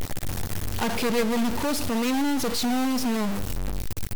A ker je velikost pomembna, začnimo z njo.